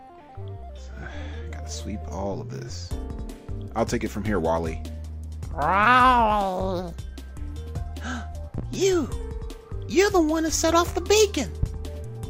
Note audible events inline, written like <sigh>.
I <sighs> gotta sweep all of this. I'll take it from here, Wally. Wally! <gasps> you! You're the one who set off the beacon!